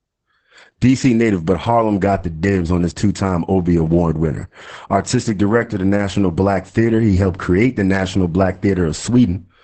DC native, but Harlem got the dibs on this two-time Obie Award winner. Artistic director of the National Black Theater, he helped create the National Black Theater of Sweden.